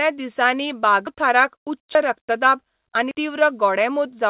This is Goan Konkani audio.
दिसांनी बागवथाराक उच्च रक्तदाब आनी तीव्र गोडेंमूत